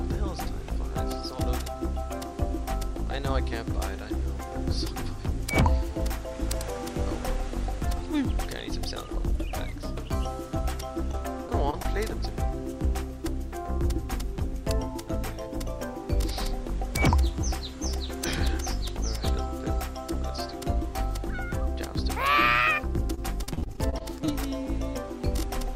the hell is time flies? It's all over. I know I can't buy it.